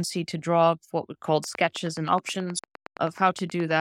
to draw up what we called sketches and options of how to do that.